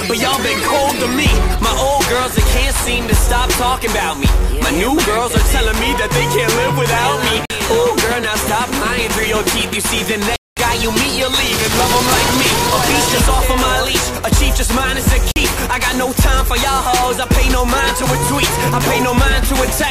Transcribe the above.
but y'all been cold to me. My old girls that can't seem to stop talking about me. My new girls are telling me that they can't live without me. Ooh, girl, now stop lying through your teeth. You see the next guy you meet, you leave and love him like me. A beast just off of my leash, a chief just minus a keep. I got no time for y'all hoes, I pay no mind mind to a tweet. I pay no mind to a text.